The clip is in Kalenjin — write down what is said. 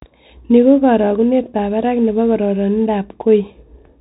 Ni ko karogunetap barak ne po kororindoap kooi